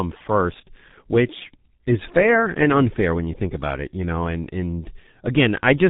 first, which is fair and unfair when you think about it, you know, and and again, I